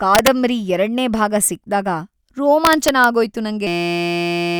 ಕಾದಂಬರಿ ಎರಡ್ನೇ ಭಾಗ ಸಿಕ್ದಾಗ ರೋಮಾಂಚನ ಆಗೋಯ್ತು ನಂಗೆ,